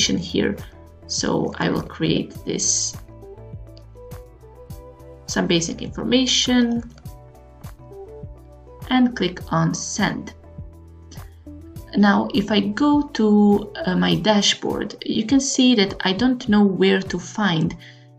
here. So I will create this, some basic information and click on send. Now, if I go to uh, my dashboard, you can see that I don't know where to find